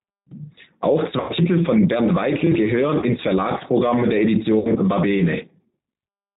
Auch zwei Titel von Bernd Weikl gehören ins Verlagsprogramm der Edition Va Bene.